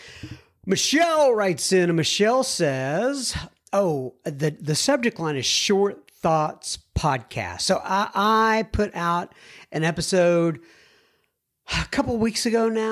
Michelle writes in and Michelle says, Oh, the, the subject line is short thoughts podcast. So I, I put out an episode a couple weeks ago now